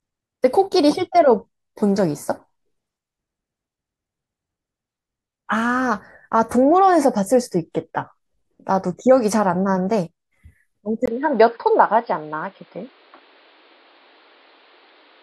근데 코끼리 실제로 본 적 있어? 아, 아, 동물원에서 봤을 수도 있겠다. 나도 기억이 잘 안 나는데, 아무튼 한 몇 톤 나가지 않나, 걔들?